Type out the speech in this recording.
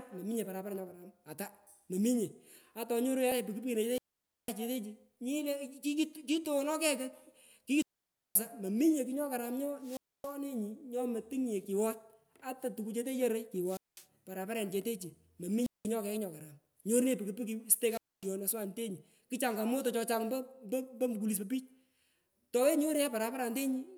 mach mominye parapara nyokaram ata mominye ata tonyorunye piki pikirechu chetechu nyini le ki kitongono kigh ko kapsa mominye kugh nyokaram nyoweghonenyi oyomotungnye kighot ata tukuchete yoroy kighot parapareniche techu mominye nyokegh nyokaram nyoru nenyi piki piki sutenyi aswanetenyi ku changamoto chochang ompo mukulis po pich towenyi ye paraparanetenyu